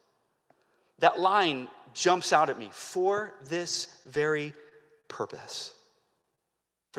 That line jumps out at me for this very purpose. For